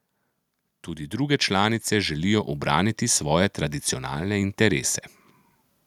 Tudi druge članice želijo ubraniti svoje tradicionalne interese.